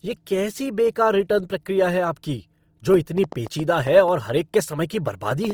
ये कैसी बेकार रिटर्न प्रक्रिया है आपकी, जो इतनी पेचीदा है और हरेक के समय की बर्बादी